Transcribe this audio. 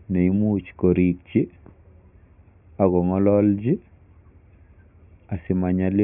neimuch korikchi ago ngolochi asimanyalil